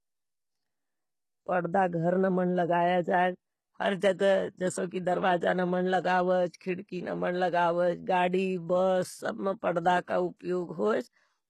पड़दा गहर न मन लगाया जाए, हर जग जसो की दर्वाजा न मन लगावज। खिड़की न मन लगावज, गाडी, बस, सब में पड़दा का उप्यूग होज।